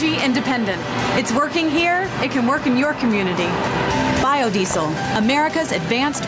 independent. It's working here, it can work in your community. Biodiesel, America's advanced